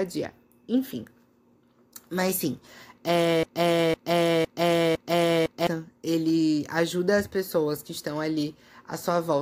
a dia. Enfim. Mas sim, é, Nathan, ele ajuda as pessoas que estão ali à sua volta,